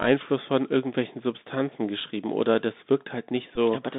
Einfluss von irgendwelchen Substanzen geschrieben. Oder das wirkt halt nicht so. Aber das